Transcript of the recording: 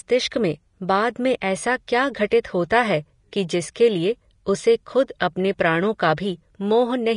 मस्तिष्क में, बाद में ऐसा क्या घटित होता है, कि जिसके लिए, उसे खुद अपने प्राणों का भी, मोह नहीं